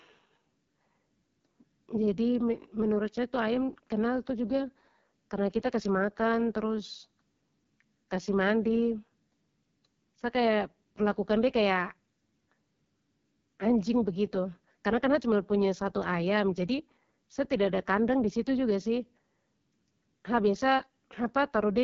Jadi me-menurut ayam tu kenal juga karna kita kasih makan terus kasih mandi, sa kaya perlakukan de kaya, anjing begitu karna kan a cuma punya satu ayam jadi sa tidada kandang disitu juga sih, ha biasa apa taruh de